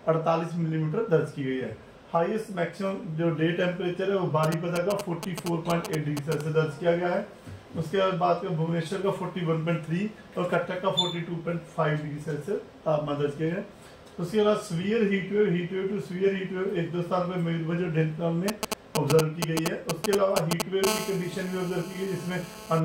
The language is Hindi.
48 मिलीमीटर mm दर्ज की गई है हाईएस्ट मैक्सिमम जो डे टेम्परेचर है वो बारीपदा का 44.8 डिग्री सेल्सियस दर्ज किया गया है उसके बाद बात भुवनेश्वर का 41.3 और कटक का 42.5 डिग्री सेल्सियस तापमान दर्ज किया गया उसके अलावा severe heatwave heatwave to severe heatwave एक दो स्थान पर मयूरभंज और ढेंकनाल में ऑब्जर्व की गई है उसके अलावा हीट वेव की कंडीशन भी ऑब्जर्व की गई जिसमें